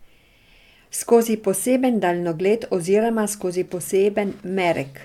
Skozi poseben daljnogled oziroma skozi poseben merek.